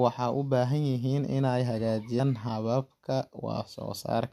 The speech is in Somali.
waxay u baahan yihiin inay hagaajiyaan hababka wax soo saarka.